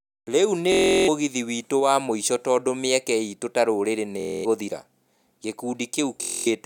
"Rĩu nĩrĩo mũgithi witũ wa mũico tondũ mĩeke iitũ ta rũrĩrĩ nĩ ĩgũthira", gĩkundi kĩu kiugĩte